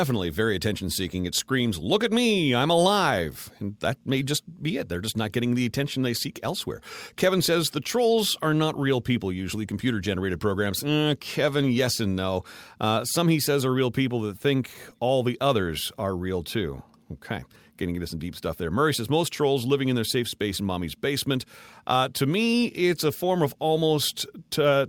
definitely very attention seeking. It screams, Look at me, I'm alive. And that may just be it. They're just not getting the attention they seek elsewhere. Kevin says the trolls are not real people, usually computer generated programs. Uh, Kevin, yes and no. Uh, some, he says, are real people that think all the others are real too. Okay, getting into some deep stuff there. Murray says most trolls living in their safe space in mommy's basement. Uh, to me, it's a form of almost t- uh,